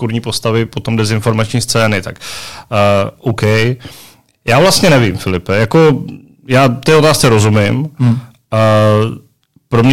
postavy potom dezinformační scény, tak uh, OK. Já vlastně nevím, Filipe, jako já té otázce rozumím, hmm. uh, pro mě